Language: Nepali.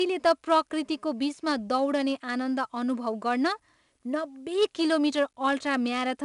त प्रकृतिको बिचमा दौडने आनन्द अनुभव गर्न नब्बे किलोमिटर अल्ट्रा म्याराथनमा